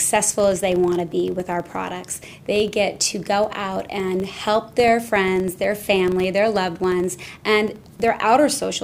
successful as they want to be with our products. They get to go out and help their friends, their family, their loved ones, and their outer social